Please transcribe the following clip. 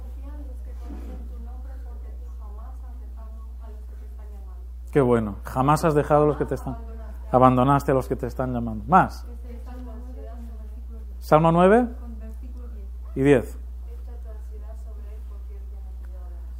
Qué bueno. Jamás has dejado a los que te están. Abandonaste a los que te están llamando. Más. Salmo 9 y 10.